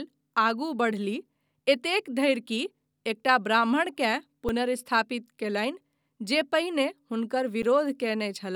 आगू बढ़लीह, एतेक धरि कि एकटा ब्राह्मणकेँ पुनर्स्थापित कयलनि जे पहिने हुनकर विरोध कयने